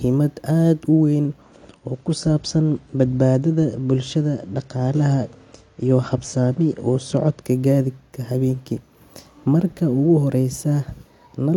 muhiimad aad u weyn oo ku saabsan badbaadada bulshada, dhaqaalaha, iyo habsami u socodka gaadiidka habeenkii. Marka ugu horreysa,